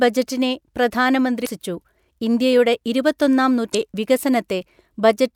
ബജറ്റിനെ പ്രധാനമന്ത്രി പ്രശംസിച്ചു. ഇന്ത്യയുടെ ഇരുപത്തൊന്നാം നൂറ്റാണ്ടിലെ വികസനത്തെ ബജറ്റ്